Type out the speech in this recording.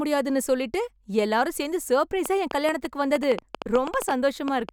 வரமுடியாதுன்னு சொல்லிட்டு, எல்லாரும் சேர்ந்து, சர்ப்ரைஸா என் கல்யாணத்துக்கு வந்தது ரொம்ம்ம்ப சந்தோஷமா இருக்கு...